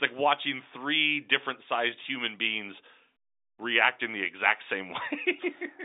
like watching three different sized human beings react in the exact same way